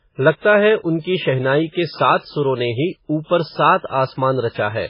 लगता है, उनकी शहनाई के सात, सुरों ने ही, ऊपर सात आसमान रचा है